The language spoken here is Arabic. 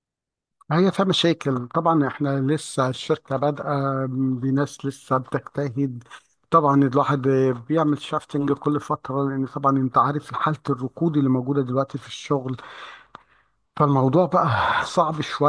هي فيها مشاكل طبعا احنا لسه الشركة بادئة بناس لسه بتجتهد طبعا الواحد بيعمل شافتنج كل فترة لأن طبعا انت عارف حالة الركود اللي موجودة دلوقتي في الشغل فالموضوع بقى صعب شوية